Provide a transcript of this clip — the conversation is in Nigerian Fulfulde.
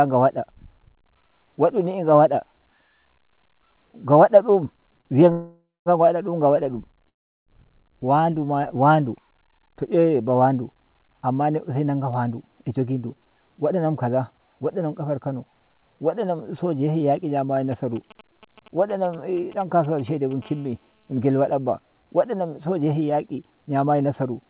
nga wada wadun ni’i nga wada nga wada dun um wi’a nga nga wada do nga waɗa ɗum wan du ma waindu to youre ba wan du amm nanga wan du a jogi ndu wada nam kaza wada nam kafar kano wada nam soja yahi yaki ‘yamayi nasaru wada nam dan kasuwa shedemun kimmi ngel waɗamma waɗa nam soja yahi yaki ‘yamayi nasaru